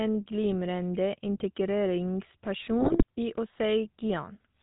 en glimrende integreringsperson i Osei Gyan.